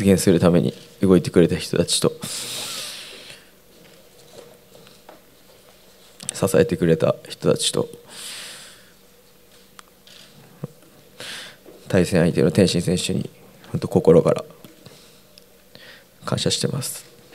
現するために動いてくれた人たちと支えてくれた人たちと。対戦相手の天心選手に本当心から感謝してます。